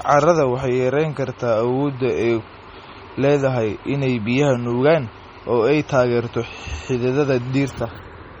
carrada waxay yarayn kartaa awoodda ay u leedahay in ay biyaha nuugaan oo ay taageerto xididdada dhirta.